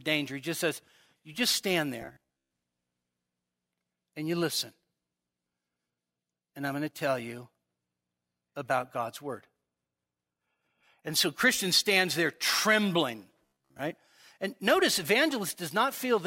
danger. He just says, you just stand there and you listen. And I'm going to tell you about God's word. And so Christian stands there trembling, right? And notice evangelist does not feel the